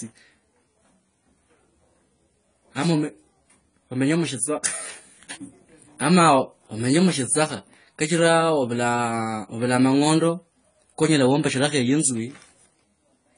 ama omenye mushitakha ama omenya mushitsakha kachira ovulaa, ovula amang’ondo konyela wombashirakho yinzu